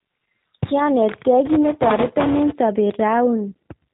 kianetgei kit netorton eng sobet rauni